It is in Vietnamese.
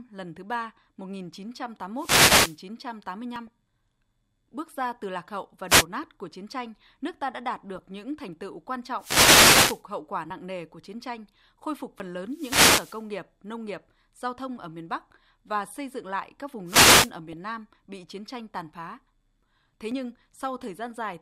lần thứ ba 1981-1985. Bước ra từ lạc hậu và đổ nát của chiến tranh, nước ta đã đạt được những thành tựu quan trọng – khắc phục hậu quả nặng nề của chiến tranh, khôi phục phần lớn những cơ sở công nghiệp, nông nghiệp, giao thông ở miền Bắc và xây dựng lại các vùng nông thôn ở miền Nam bị chiến tranh tàn phá. Thế nhưng, sau thời gian dài